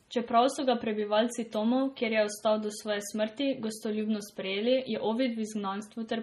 Čeprav so ga prebivalci Tomov, kjer je ostal do svoje smrti, gostoljubno sprejeli, je Ovid v izgnanstvu